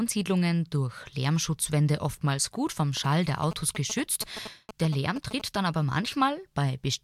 Wohnsiedlungen durch Lärmschutzwände oftmals gut vom Schall der Autos geschützt, der Lärm tritt dann aber manchmal bei